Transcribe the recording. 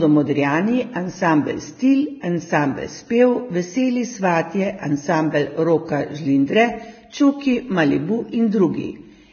Modrijani, Ansambel Stil, Ansambel Spev, Veseli svatje, Ansambel Roka Žlindre, Čuki, Malibu in drugi.